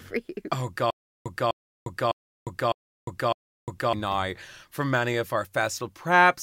for you? Oh, God. now For many of our festival preps,